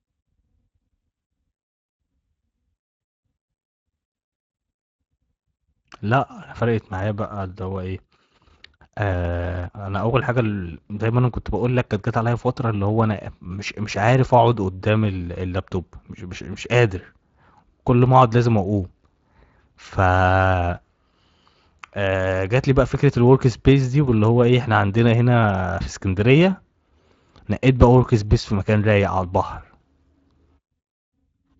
لا انا فرقت معايا بقى اللي هو ايه آه انا اول حاجه ال- زي ما انا كنت بقول لك كانت جت عليا فتره اللي هو انا مش مش عارف اقعد قدام ال- اللابتوب مش مش مش قادر كل ما اقعد لازم اقوم ف آه جات لي بقى فكره الورك سبيس دي واللي هو ايه احنا عندنا هنا في اسكندريه نقيت بقى ورك سبيس في مكان رايق على البحر